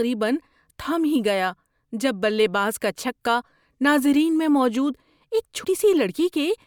تقریبا تھم ہی گیا جب بلے باز کا چھکا ناظرین میں موجود ایک چھوٹی سی لڑکی کے